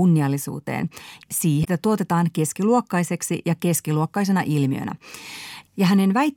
kunniallisuuteen, siihen sitä tuotetaan keskiluokkaiseksi ja keskiluokkaisena ilmiönä. Ja hänen